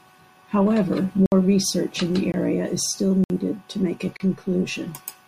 However, more research in the area is still needed to make a conclusion.